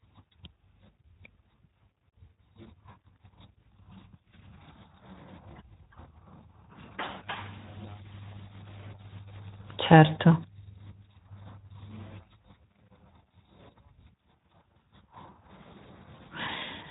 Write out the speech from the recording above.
certo.